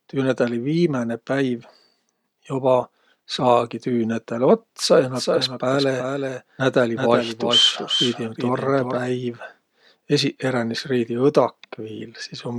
tüünädäli viimäne päiv. Joba saagi tüünätäl otsa ja nakkas pääle nädälivaihtus. Riidi um torrõ päiv, esiqeränis riidiõdak viil, sis